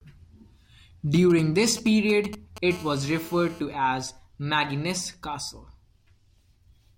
During this period it was referred to as Magennis Castle.